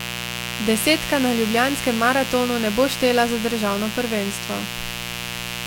Desetka na Ljubljanskem maratonu ne bo štela za državno prvenstvo.